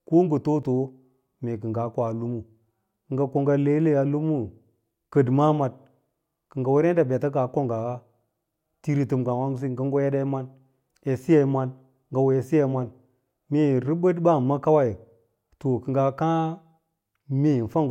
kwang ko ngɚ too too mee kɚ ngaa koa lumu, kɚ ngɚ ko ngɚ le le a lumu kɚɗ maa maɗ, kɚ ngɚ wɚr yaɗɗa ɓeta kɚ ɓaa kongaa tiri tɚmka waago siyowa maɗ ngɚn etsiya yi man, ngɚ hoo bisiye yi man, mee rɚbɚd ɓna ma kawai kɚ ngaa kaa